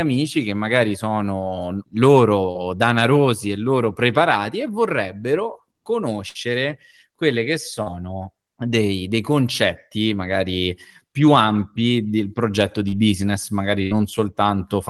amici che magari sono loro danarosi e loro preparati e vorrebbero conoscere quelle che sono dei, dei concetti magari più ampi del progetto di business, magari non soltanto